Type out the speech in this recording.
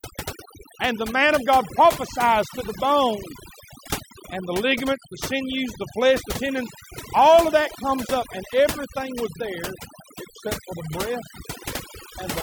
And the man of God prophesies to the bones and the ligaments, the sinews, the flesh, the tendons. All of that comes up, and everything was there except for the breath and the